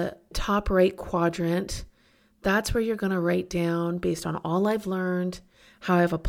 top right quadrant, that's where you're going to write down based on all I've learned, how I've